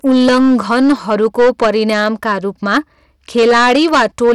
उल्लङ्घनहरूको परिणामका रूपमा खेलाडी वा